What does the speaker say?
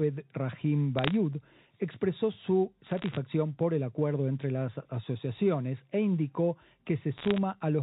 Abed Rahim Bayud, expresó su satisfacción por el acuerdo entre las asociaciones e indicó que se suma a los